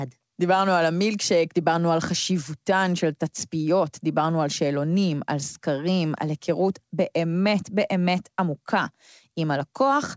דיברנו על המילקשייק, דיברנו על חשיבותן של תצפיות, דיברנו על שאלונים, על סקרים, על היכרות באמת באמת עמוקה עם הלקוח,